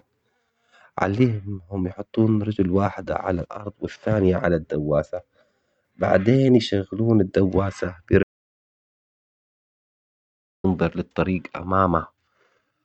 عليهم يحطون رجل وحدة على الأرض والثانية على الدواسة، بعدين يشغلون الدواسة برفق ينظر للطريق أمامه